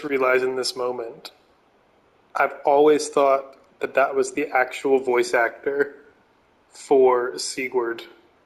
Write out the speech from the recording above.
realized in this moment, I've always thought that that was the actual voice actor for Siegward,